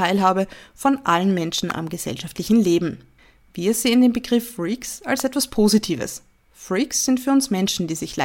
Teilhabe von allen Menschen am gesellschaftlichen Leben. Wir sehen den Begriff Freaks als etwas Positives. Freaks sind für uns Menschen, die sich